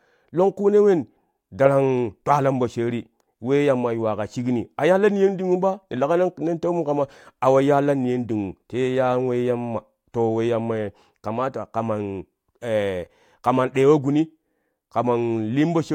longkunee wen darang twalan poshaari wee yamma yuwaa ka shikni a yaan la niyonɗingum pa ne leƙa nen teumu kama a we yaan la niyonɗingum te yaan we yamma to we yamma ye kamata kaman kaman dewo guni kaman liin po